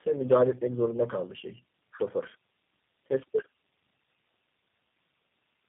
size müdahale etmek zorunda kaldı şey şoför. Tesla